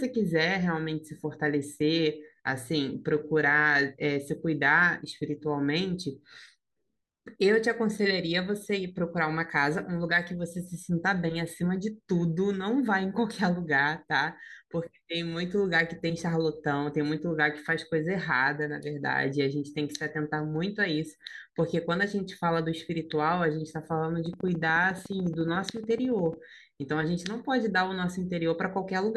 quiser realmente se fortalecer, assim, procurar, é, se cuidar espiritualmente, eu te aconselharia você ir procurar uma casa, um lugar que você se sinta bem acima de tudo. Não vá em qualquer lugar, tá? Porque tem muito lugar que tem charlatão, tem muito lugar que faz coisa errada, na verdade. E a gente tem que se atentar muito a isso. Porque quando a gente fala do espiritual, a gente está falando de cuidar, assim, do nosso interior. Então a gente não pode dar o nosso interior para qualquer